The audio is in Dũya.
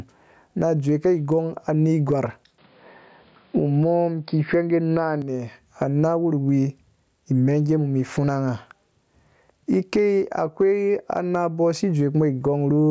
nã dzweka igong anergwarh umɔ ki hweng mi pfuna nga ikei akoi anabo si dzwe kumbo igɔng